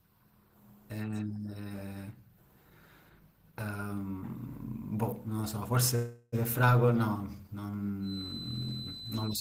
Eh, eh, ehm, boh, non lo so, forse le fragole, no, non, non lo so. No, forse